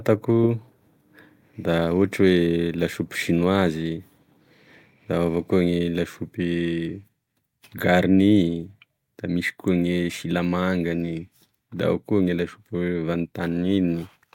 fantako da ohatry hoe lasopy chinoise, da ao avao koa gne lasopy garnie, da misy koa gne silamangany, da ao koa gne lasopy vantamine,